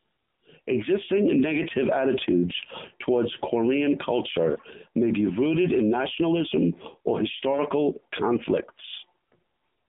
Existing negative attitudes towards Korean culture may be rooted in nationalism or historical conflicts.